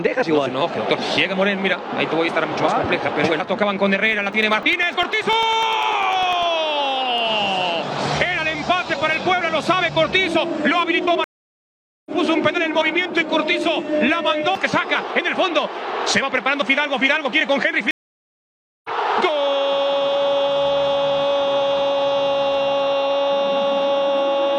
Sendejas igual. No, que doctor. Llega Moren, Mira, ahí te voy a estar mucho más ah. compleja. Pero bueno, la tocaban con Herrera. La tiene Martínez. Cortizo. lo sabe Cortizo, lo habilitó puso un penal en el movimiento y Cortizo la mandó, que saca en el fondo. Se va preparando Fidalgo, Fidalgo quiere con Henry, Fidalgo. ¡Gol!